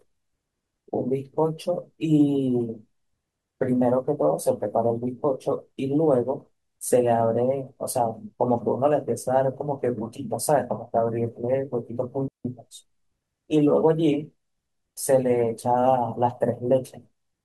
un bizcocho y primero que todo se prepara el bizcocho y luego se le abre, o sea, como que uno le empieza a dar como que botitos, ¿sabes? Como que abrirle poquitos puñitos. Y luego allí se le echa las tres leches,